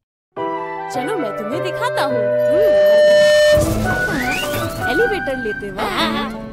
सकता हूँ एलिवेटर हाँ। लेते वक्त लाइन